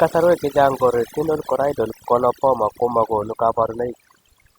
kasarwek chechang, ko retinochoroidal coloboma ko magonu kabarunaik